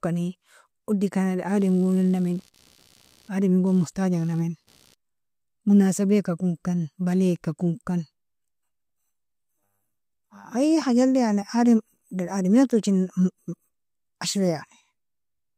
udikani adamgon elnamin adamigon mohtajngamin, monasabika konkan balika konkan ay hajali yani adam adamire idan tojin ashra yani